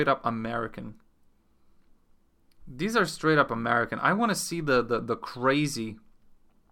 up American. These are straight up American. I want to see the, the, the crazy